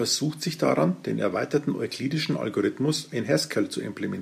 versucht sich daran, den erweiterten euklidischen Algorithmus in Haskell zu implementieren.